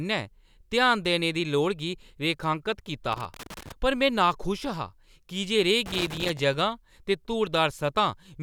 कन्नै ध्यान देने दी लोड़ गी रेखांकत कीता हा पर में नाखुश हा की जे रेही गेदियां जगहां ते धूड़दार सतहां